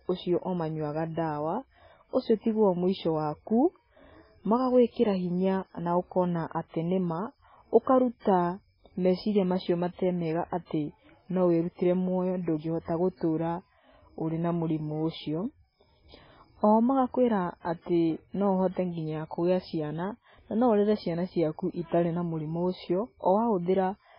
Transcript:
ũcio omanyuaga ndawa, ũcio tiguo mũico waku. Magagwĩkĩra hinya na ũkona atĩnĩma, ũkaruta meciria macio matarĩ mega atĩ nowĩrutire muoyo ndũngĩhota gũtũũra ũtarĩ na mũrimũ ũcio. Ohomagakwĩra atĩ noũhote nginya kũgĩa ciana na noũrere ciana ciaku itarĩ na mũrimũ ũcio owahũthĩra